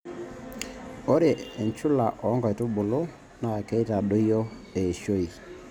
Ore enchula oo nkaitubulu naa keitadoyio eishoi.